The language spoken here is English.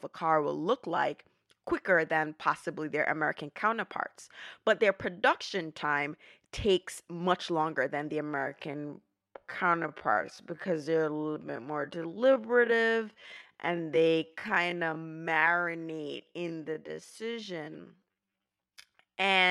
a car will look like quicker than possibly their American counterparts. But their production time takes much longer than the American counterparts because they're a little bit more deliberative and they kind of marinate in the decision. And